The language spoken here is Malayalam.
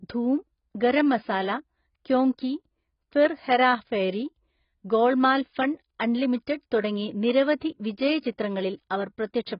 ധൂം, ഗരം മസാല, ക്യോൻ കി, ഫിർ ഹെരാ ഫേരി, ഗോൾമാൽ ഫൺ അൺലിമിറ്റഡ് തുടങ്ങി നിരവധി വിജയ ചിത്രങ്ങളിൽ അവർ പ്രത്യക്ഷപ്പെട്ടു.